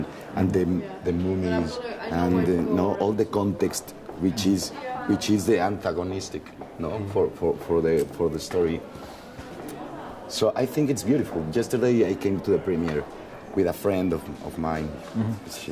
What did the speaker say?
and the the movies and uh, you know, all the context which is which is the antagonistic, you know, mm-hmm. for, for, for the for the story. So I think it's beautiful. Yesterday I came to the premiere with a friend of, of mine. Mm -hmm. She's